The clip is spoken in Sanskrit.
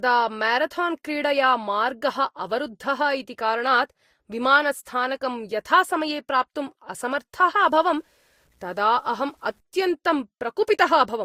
यदा म्यारथान्क्रीडया मार्गः अवरुद्धः इति कारणात् विमानस्थानकं यथासमये प्राप्तुम् असमर्थः अभवं तदा अहम् अत्यन्तं प्रकुपितः अभवम्।